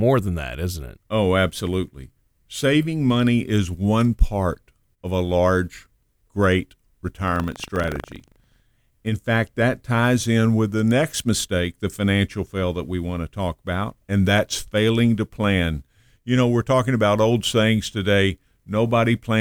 more than that, isn't it? Oh, absolutely. Saving money is one part of a large, great retirement strategy. In fact, that ties in with the next mistake, the financial fail that we want to talk about, and that's failing to plan. You know, we're talking about old sayings today nobody plans